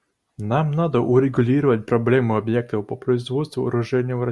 Нам надо урегулировать проблему объектов по производству оружейного